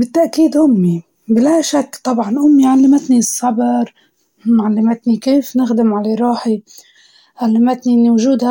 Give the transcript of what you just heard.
أكيد صديقتي هي كانت ديما تبقول لي إنه مستقبلي بإيدي، وإنه القوة الحقيقية هي